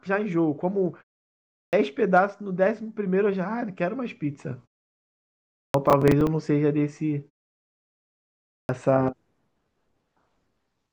já enjoo. Como, sei 10 pedaços, no décimo primeiro eu já, ah, quero mais pizza. talvez eu não seja desse, dessa.